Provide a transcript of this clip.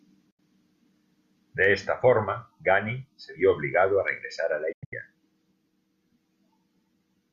De esta forma, Ghani se vio obligado a regresar a la India.